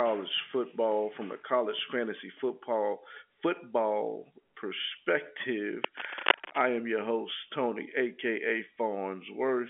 college football from a college fantasy football football perspective. I am your host, Tony, aka Farnsworth.